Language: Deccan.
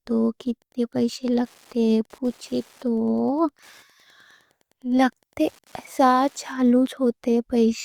تو کتے پیسے لگتے؟ پوچھے تو لگتے ایسا چالو ہوتے پیسے